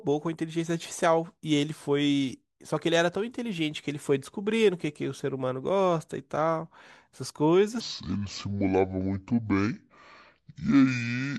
robô com inteligência artificial. E ele foi. Só que ele era tão inteligente que ele foi descobrindo o que que o ser humano gosta e tal, essas coisas. Ele simulava muito bem. E aí